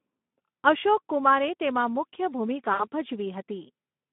અશોક કુમારે તેમાં મુખ્ય ભૂમિકા ભજવી હતી.